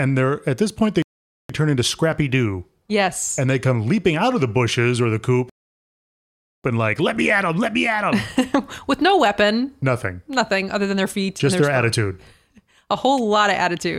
and they're at this point they turn into Scrappy Doo. Yes. And they come leaping out of the bushes or the coop and like, let me at them, let me at them. with no weapon. Nothing. Nothing other than their feet. Just their, their attitude. A whole lot of attitude.